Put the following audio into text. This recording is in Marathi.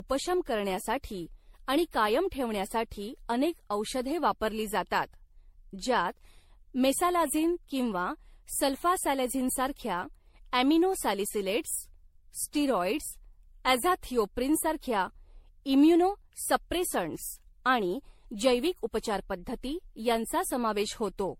उपशम करण्यासाठी आणि कायम ठेवण्यासाठी अनेक औषधे वापरली जातात, ज्यात मेसालाझिन किंवा सल्फासॅलाझिन सारख्या ॲमिनोसॅलिसिलेट्स, स्टिरॉइड्स, ॲझाथिओप्रिन सारख्या इम्युनोसप्रेसंट्स आणि जैविक उपचारपद्धती यांचा समावेश होतो.